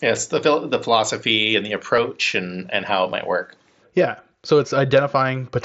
Yes, the the philosophy and the approach and and how it might work. Yeah, so it's identifying